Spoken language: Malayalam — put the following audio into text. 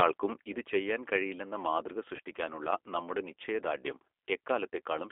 ഒരാൾക്കും ഇത് ചെയ്യാൻ കഴിയില്ലെന്ന മാതൃക സൃഷ്ടിക്കാനുള്ള നമ്മുടെ നിശ്ചയദാർഢ്യം എക്കാലത്തേക്കാളും